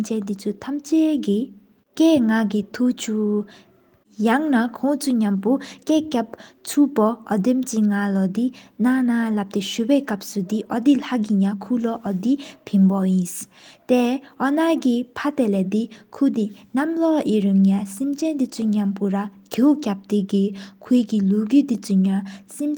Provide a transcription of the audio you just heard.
སིམ་ཆ་དི་ཆུ ཐམ་ཆའ་གི། ཀེ་ནག་གི ཐོག་ཆུ ཡང་ན་ཁོང་ཆུ་ནམ་པོ། ཀུག་ཀབ་ཆུ་པོ དེམ་གཅིག་ནག་ལོ་ན་སྔགས། ལབ་ཏི་སུ་བའི་ཀབ་སུ་དེ་ཨོ་དེ་ལྷ་གི་ཡ་ཁུ་ལོ། ཨོ་དི ཕན་བོ ཨིན་ ཏེའུ་ཨོ་ན་ལ ཕ་ཏའ་ཀུ་ནམ་ལོ། ཧེན་རུ སིམ་ཆང་དི་ཆུ་ནམ་གཅིག་ཁོག། ཀབ་ཏེ་ ཡ་ན་ཁུ་གི་ལུ་གུ་དི་ཆུ་སིམ་ཅན།